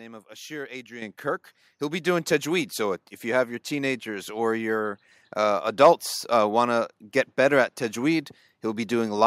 name of Ashir Adrian Kirk. He'll be doing Tajweed. So if you have your teenagers or your uh, adults uh, want to get better at Tajweed, he'll be doing